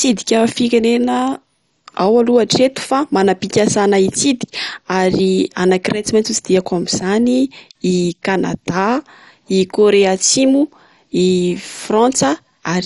nitsidika firenena aho aloha hatreto. Fa manam-pikasana hitsidika. Ary anakiray tsy maintsy hotsidihako amin'izany i Canada, i Corée atsimo i frantsa ary